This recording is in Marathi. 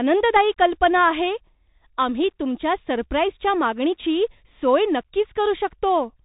आनंददायी कल्पना आहे! आम्ही तुमच्या सरप्राईजच्या मागणीची सोय नक्कीच करू शकतो.